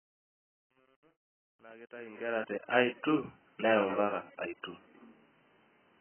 Ore ena doyioroto na keitayu nkera te l2 neyau mpaka l2.